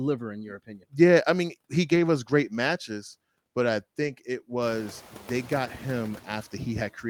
deliver, in your opinion. Yeah, I mean, he gave us great matches, but I think it was they got him after he had created